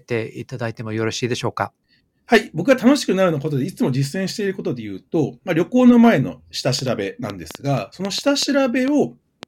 ていただいてもよろしいでしょうか。はい、僕が楽しくなるのことでいつも実践していることで言うと、まあ、旅行の前の下調べなんですが、その下調べを